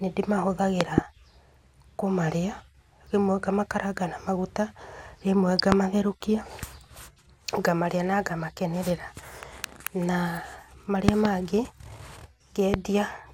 nĩ ndĩmahũthagĩra kũmarĩa. Rĩmwe ngamakaranga na maguta, rĩmwe ngamatherũkia, ngamarĩa na ngamakenerera. Na marĩa mangĩ, ngendia,